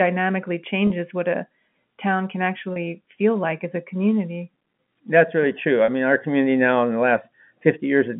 dynamically changes what a town can actually feel like as a community that's really true i mean our community now in the last 50 years has